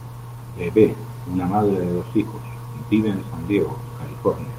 Beebe, una madre de dos hijos, vive en San Diego, California.